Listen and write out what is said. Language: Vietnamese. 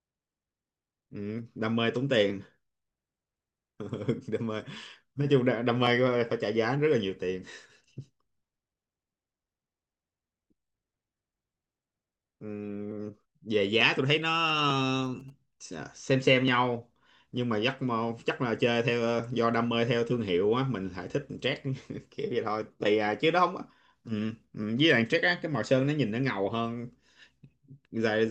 Ừ. đam mê tốn tiền ừ, đam mê nói chung đam, đam mê phải trả giá rất là nhiều tiền ừ. về giá tôi thấy nó ờ, xem xem nhau nhưng mà chắc mà chắc là chơi theo ờ, do đam mê theo thương hiệu á mình lại thích Jack kiểu vậy thôi tùy à chứ đó không ừ. ừ, với lại Jack á cái màu sơn nó nhìn nó ngầu hơn Gia-